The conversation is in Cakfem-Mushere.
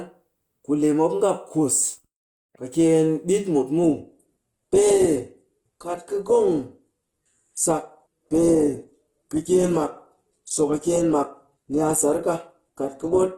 ku le mop ngap kus kɨkyeen ɓit mut muw. Pee kat ka gong sak pee kɨkyeen mak, sokɨkyeen mak, ni a sar ka. Kat ka ɓot,